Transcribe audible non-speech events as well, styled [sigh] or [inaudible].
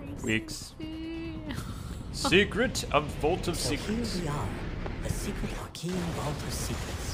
weeks. [laughs] Secret of Vault of so Secrets. Here we are, a secret Arkeyan Vault of Secrets.